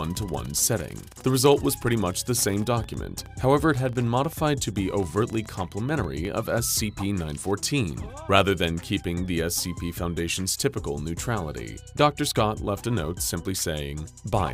one-to-one setting. The result was pretty much the same document, however it had been modified to be overtly complimentary of SCP-914, rather than keeping the SCP Foundation's typical neutrality. Dr. Scott left a note simply saying,